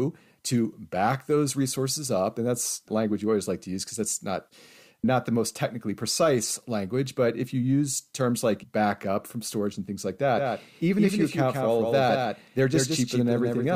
to back those resources up. And that's language you always like to use because that's not not the most technically precise language, but if you use terms like backup from storage and things like that, even if you account for all of that, they're just cheaper than everything